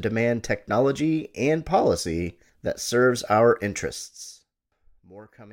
demand technology and policy that serves our interests. More coming